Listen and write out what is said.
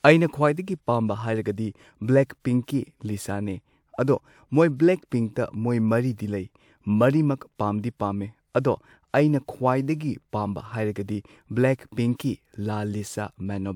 ꯑꯩꯅ ꯈ꯭ꯋꯥꯏꯗꯒꯤ ꯄꯥꯝꯕ ꯍꯥꯏꯔꯒꯗꯤ ꯕ꯭ꯂꯦꯛ ꯄꯤꯡꯀꯤ ꯂꯤꯁꯥꯅꯦ ꯑꯗꯣ ꯃꯣꯏ ꯕ꯭ꯂꯦꯛ ꯄꯤꯡꯇ ꯃꯣꯏ ꯃꯔꯤꯗꯤ ꯂꯩ ꯃꯔꯤꯃꯛ ꯄꯥꯝꯗꯤ ꯄꯥꯝꯃꯦ ꯑꯗꯣ ꯑꯩꯅ ꯈ꯭ꯋꯥꯏꯗꯒꯤ ꯄꯥꯝꯕ ꯍꯥꯏꯔꯒꯗꯤ ꯕ꯭ꯂꯦꯛ ꯄꯤꯡꯀꯤ ꯂꯥ ꯂꯤꯁꯥ ꯃꯦꯅꯣꯕꯥꯟ